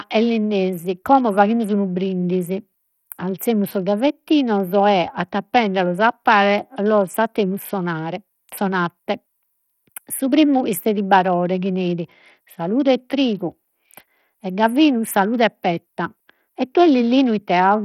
e lis nesi, como faghimus unu brindisi. Arzemus sos gavettinos e attappendelos a pare, los fattemus sonare. Su primmu isteit Barore chi neit, salude e trigu, e Gavinu salude e petta. E tue Lillinu ite